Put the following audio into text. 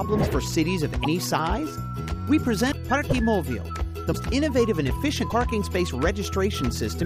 problems for cities of any size? We present Móvil, the most innovative and efficient parking space registration system